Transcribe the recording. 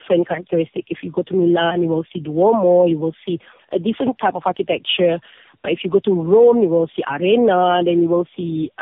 different characteristic. If you go to Milan, you will see Duomo. You will see a different type of architecture. But if you go to Rome, you will see Arena. Then you will see.